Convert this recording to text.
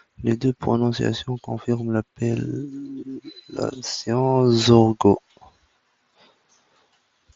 Les deux prononciations confirment l’appellation Zorgho.